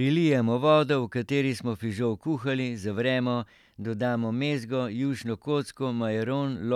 Prilijemo vodo, v kateri smo fižol kuhali, zavremo, dodamo mezgo, jušno kocko, majaron,